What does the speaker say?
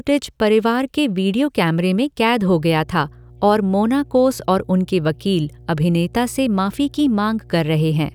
Footage परिवार के video कैमरे में कैद हो गया था और मोनाकोस और उनके वकील अभिनेता से माफी की मांग कर रहे हैं।